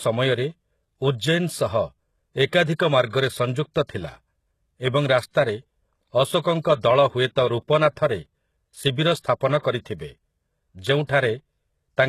ସମୟରେ ଉଜ୍ଜୈନ ସହ ଏକାଧିକ ମାର୍ଗରେ ସଂଯୁକ୍ତ ଥିଲା ଏବଂ ରାସ୍ତାରେ ଅଶୋକଙ୍କ ଦଳ ହୁଏତ ରୂପନାଥରେ ଶିବିର ସ୍ଥାପନ କରିଥିବେ, ଯେଉଁଠାରେ